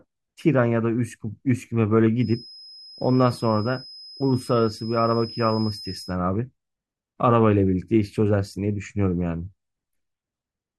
Tiran ya da Üsküp, Üsküp'e böyle gidip ondan sonra da uluslararası bir araba kiralama sitesinden abi. Arabayla birlikte iş çözersin diye düşünüyorum yani.